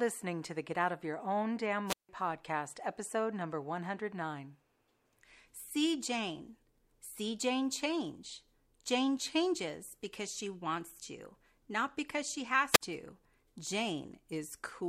listening to the Get Out of Your Own Damn podcast, episode number 109. See Jane. See Jane change. Jane changes because she wants to, not because she has to. Jane is cool.